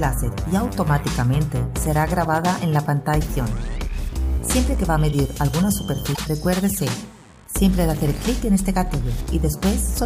láser y automáticamente será grabada en la pantalla medición. Siempre que va a medir alguna superficie, recuérdese siempre de hacer clic en este gatillo y después